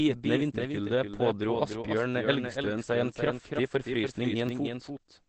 I bitende vinterkulde pådro Asbjørn Elgstøen seg en kraftig forfrysning i en fot.